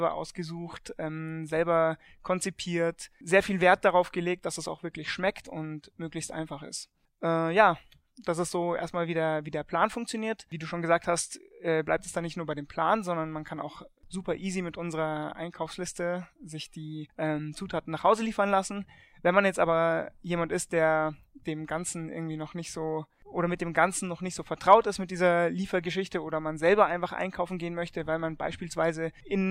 ausgesucht, ähm, selber konzipiert, sehr viel Wert darauf gelegt, dass es auch wirklich schmeckt und möglichst einfach ist. Äh, ja, das ist so erstmal wieder wie der Plan funktioniert. Wie du schon gesagt hast, äh, bleibt es dann nicht nur bei dem Plan, sondern man kann auch super easy mit unserer Einkaufsliste sich die ähm, Zutaten nach Hause liefern lassen. Wenn man jetzt aber jemand ist, der dem Ganzen irgendwie noch nicht so oder mit dem Ganzen noch nicht so vertraut ist mit dieser Liefergeschichte oder man selber einfach einkaufen gehen möchte, weil man beispielsweise